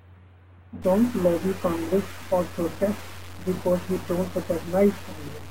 Don't lobby Congress or protest because we don't recognize Congress!